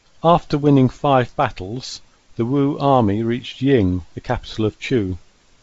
After winning five battles, the Wu army reached Ying, the capital of Chu.